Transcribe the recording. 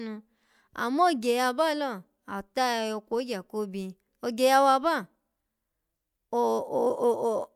amma ogye yaba lo, atayayo kwogya ko obi ogye ya wa ba